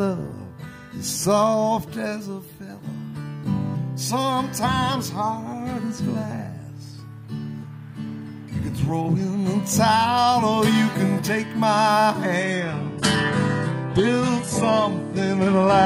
love is soft as a feather, sometimes hard as glass. You can throw in the towel or you can take my hand build something and